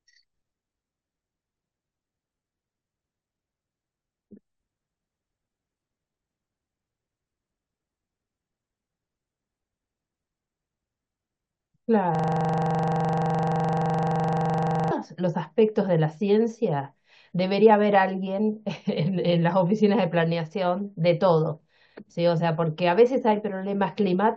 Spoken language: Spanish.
claro. todos los aspectos de la ciencia debería haber alguien en, en las oficinas de planeación de todo. Sí, o sea, porque a veces hay problemas climáticos,